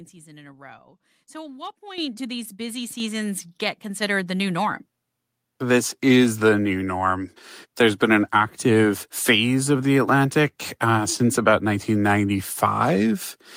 season in a row. So, at what point do these busy seasons get considered the new norm? This is the new norm. There's been an active phase of the Atlantic uh, since about 1995.